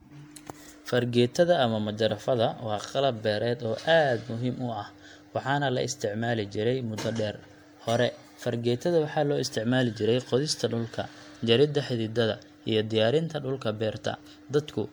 Fargeetada ama majarafada waa qalab beereed oo aad muhiim u ah, waxaana la isticmaali jiray muddo dheer. Hore, fargeetada waxaa loo isticmaali jiray qodista dhulka, jaridda xididdada, iyo diyaarinta dhulka beerta. Dadku